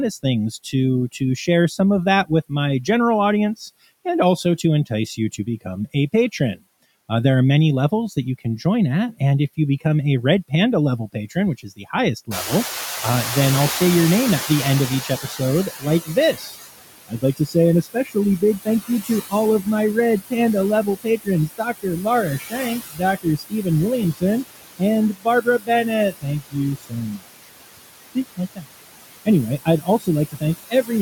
things to to share some of that with my general audience and also to entice you to become a patron. Uh, there are many levels that you can join at, and if you become a Red Panda level patron, which is the highest level, uh, then I'll say your name at the end of each episode, like this. I'd like to say an especially big thank you to all of my Red Panda level patrons, Dr. Laura Shank, Dr. Stephen Williamson, and Barbara Bennett. Thank you so much. See, like that. Anyway, I'd also like to thank everyone